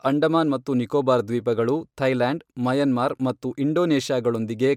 ಅಂಡಮಾನ್ ಮತ್ತು ನಿಕೋಬಾರ್ ದ್ವೀಪಗಳು Thailand, Myanmar ಮತ್ತು ಇಂಡೋನೇಷ್ಯಾಗಳೊಂದಿಗೆ